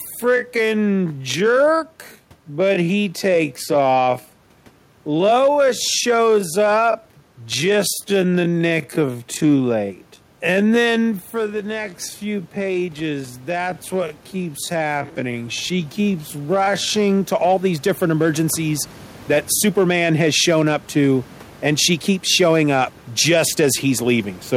freaking jerk. But he takes off. Lois shows up just in the nick of too late. And then for the next few pages, that's what keeps happening. She keeps rushing to all these different emergencies that Superman has shown up to, and she keeps showing up just as he's leaving. So